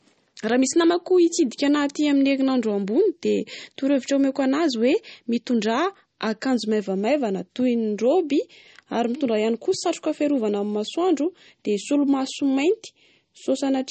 Ra misy namako hitsidika anà aty amin'ny erinandro ambony de toro-hevitra homeko anazy hoe:mitondrà akanjo maivamaivana toy ny roby. Ary mitondrà ihany koa satroka fiarovana amin'ny masoandro, de solomaso mainty sao sanatria